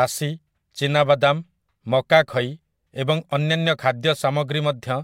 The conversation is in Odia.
ରାଶି, ଚିନାବାଦାମ, ମକାଖଇ ଏବଂ ଅନ୍ୟାନ୍ୟ ଖାଦ୍ୟ ସାମଗ୍ରୀ ମଧ୍ୟ